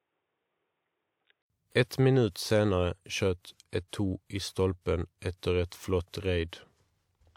Ett minutt senere skjøt Eto'o i stolpen etter et flott raid.